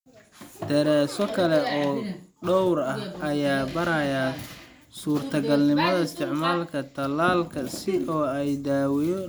Daraasado kale oo dhowr ah ayaa baaraya suurtagalnimada isticmaalka tallaalka si loo daaweeyo